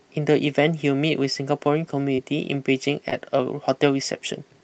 in the event he will meet with Singaporean community in Beijing at a hotel reception